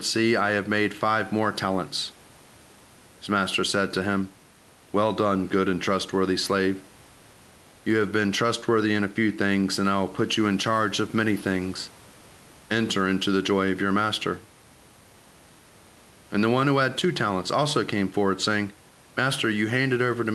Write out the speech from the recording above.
See, I have made five more talents. His master said to him, Well done, good and trustworthy slave. You have been trustworthy in a few things, and I will put you in charge of many things. Enter into the joy of your master. And the one who had two talents also came forward, saying, Master, you handed over to